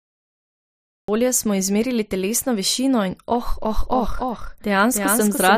vesolje smo izmerili telesno višino in oh, oh, oh, dejansko sem zrasel